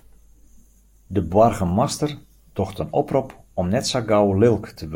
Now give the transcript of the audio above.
De boargemaster docht in oprop om net sa gau lilk te